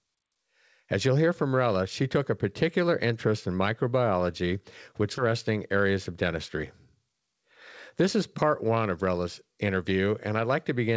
As you'll hear from Rella, she took a particular interest in microbiology, which interesting areas of dentistry. This is part one of Rella's interview, and I'd like to begin